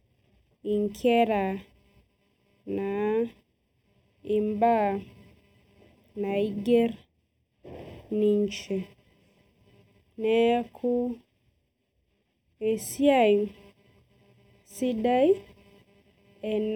nkera naa endaa naijo minchi neeku siai sidai ena